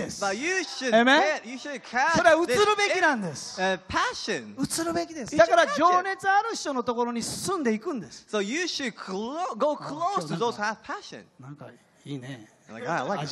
です。それはうるべきなんです。うつるべきです。だから、情熱ある人のところに進んでいくんです。So、y o なんかいいね。ア